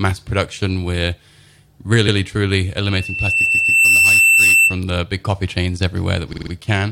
mass production. We're really, truly eliminating plastic from the high street, from the big coffee chains everywhere that we can.